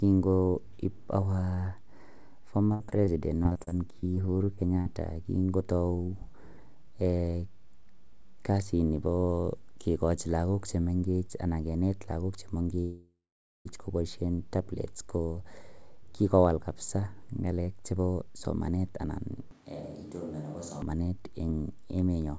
kingoib our former president noton ki uhuru Kenyatta kokingotau kasi Nebo kekachi lagok chuton chemengechen anan kenet lagok chemengechen kobaishe tablets ko kikowal kabisa ngalek chebo somanet anan itondo Nebo somanet en emet nyon